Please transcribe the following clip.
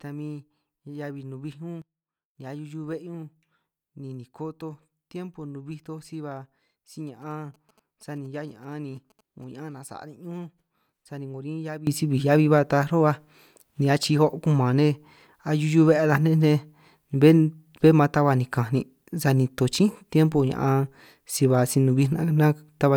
ta min heabi nubij ñún ni ahiu hiu 'be' ñun, ni niko toj tiempo nubij toj si ba si ña'an sani hia ña'an ni 'ngo ña'an nasa' nin' ñun, sani 'ngo rin heabi si bij heabi ba taj ru'baj ni achii o' kuman nej ahiu hiu 'be' ataj nej, bé man ta ba nikanj nin' sani toj chín tiempo ña'an si ba si nubij nan ta ba